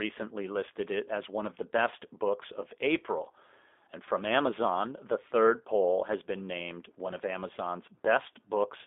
recently listed it as one of the best books of April. And from Amazon, the third pole has been named one of Amazon's best books